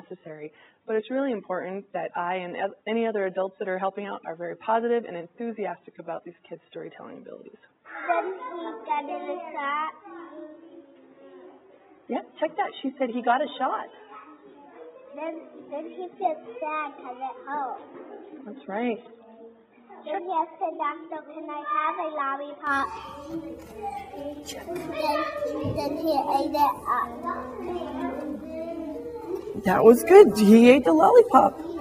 necessary. But it's really important that I and any other adults that are helping out are very positive and enthusiastic about these kids' storytelling abilities. Then he got in the shot. Yeah, check that. She said he got a shot. Then, then he feels sad because it hurts. That's right. Then he asked the doctor, can I have a lollipop? Then, then he ate it up. That was good. He ate the lollipop.